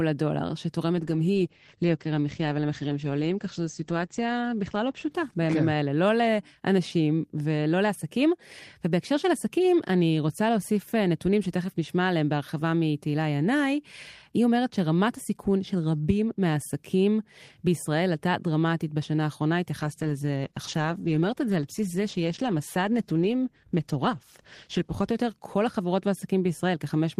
הדולר, שתורמת גם היא ליוקר המחיה ולמחירים שעולים, כך שזו סיטואציה בכלל לא פשוטה בימים כן. האלה, לא לאנשים ולא לעסקים. ובהקשר של עסקים, אני רוצה להוסיף אה, נתונים שתכף נשמע עליהם בהרחבה מתהילה ינאי. היא אומרת שרמת הסיכון של רבים מהעסקים בישראל עלתה דרמטית בשנה האחרונה, התייחסת לזה עכשיו, והיא אומרת את זה על בסיס זה שיש לה מסד נתונים מטורף. של פחות או יותר כל החברות והעסקים בישראל, כ-500